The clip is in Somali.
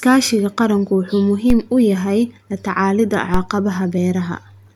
Iskaashiga qaranku wuxuu muhiim u yahay la tacaalidda caqabadaha beeraha.